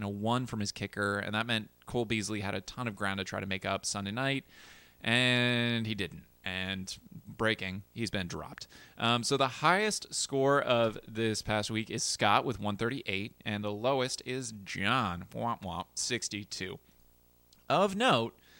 and a one from his kicker, and that meant Cole Beasley had a ton of ground to try to make up Sunday night, and he didn't. And breaking, he's been dropped. Um, so the highest score of this past week is Scott with 138, and the lowest is John, womp womp, 62. Of note,